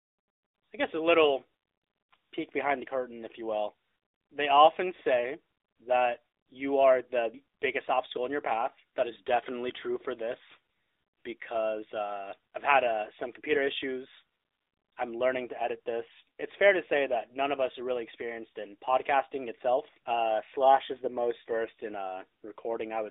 I guess a little peek behind the curtain if you will. They often say that you are the biggest obstacle in your path. That is definitely true for this because uh, I've had uh, some computer issues. I'm learning to edit this. It's fair to say that none of us are really experienced in podcasting itself. Uh, Slash is the most versed in uh, recording, I would